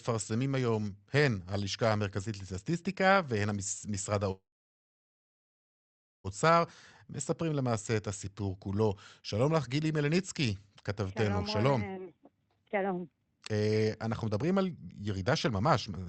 שמפרסמים היום הן הלשכה המרכזית לסטטיסטיקה והן משרד האוצר, מספרים למעשה את הסיפור כולו. שלום לך, גילי מלניצקי, כתבתנו. שלום. שלום. שלום. Uh, אנחנו מדברים על ירידה של ממש,